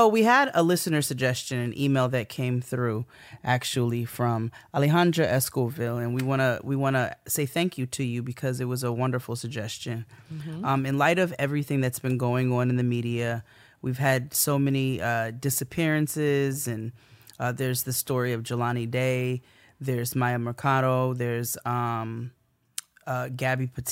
we had a listener suggestion, an email that came through actually from Alejandra Escoville, and we wanna we wanna say thank you to you because it was a wonderful suggestion. Mm-hmm. Um, in light of everything that's been going on in the media, We've had so many uh, disappearances, and uh, there's the story of Jelani Day. There's Miya Marcano. There's um, uh, Gabby